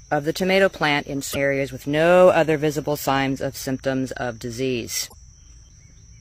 of the tomato plant in areas with no other visible signs of symptoms of disease.